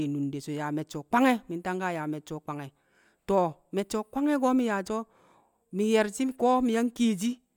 ye̱ nunde so̱ nyaa me̱cce̱ o̱ kwange̱, mi̱ nyangka nyaa me̱cce̱ o̱ kwange̱, To̱, me̱cce̱ o̱ kwange̱ ko̱ mi̱ yaashi̱ o, ko̱ mi̱ yang kiyeshi,